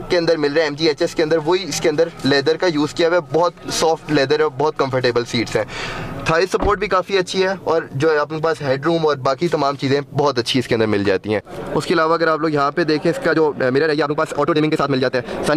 के अंदर मिल रहा है एम के अंदर वही इसके अंदर लेदर का यूज़ किया हुआ है बहुत सॉफ्ट लेदर है बहुत कम्फर्टेबल सीट्स हैं थाई सपोर्ट भी काफ़ी अच्छी है और जो है अपने पास हेड रूम और बाकी तमाम चीज़ें बहुत अच्छी इसके अंदर मिल जाती हैं उसके अलावा अगर आप लोग यहाँ पे देखें इसका जो मिरर है ये आप लोग के पास ऑटो डिमिंग के साथ मिल जाता है सन